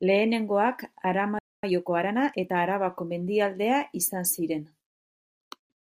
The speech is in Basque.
Lehenengoak Aramaioko harana eta Arabako Mendialdea izan ziren.